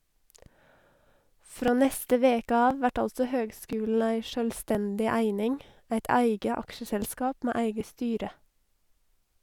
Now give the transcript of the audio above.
Frå neste veke av vert altså høgskulen ei sjølvstendig eining , eit eige aksjeselskap med eige styre.